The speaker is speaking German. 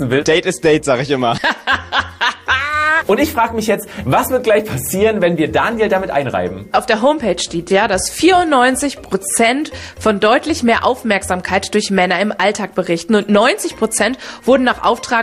will. Date ist Date, sag ich immer. Und ich frage mich jetzt, was wird gleich passieren, wenn wir Daniel damit einreiben? Auf der Homepage steht ja, dass 94 von deutlich mehr Aufmerksamkeit durch Männer im Alltag berichten und 90 wurden nach Auftragen